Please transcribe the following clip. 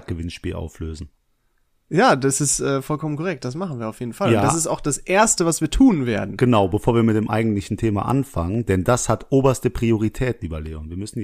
-Gewin auflösen. Ja, das ist äh, vollkommen korrekt. Das machen wir auf jeden Fall. Ja. Und das ist auch das Erste, was wir tun werden. Genau, bevor wir mit dem eigentlichen Thema anfangen, denn das hat oberste Priorität, lieber Leon. Wir müssen